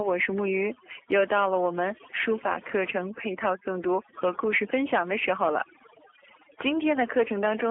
我是木鱼，又到了我们书法课程配套诵读和故事分享的时候了。今天的课程当中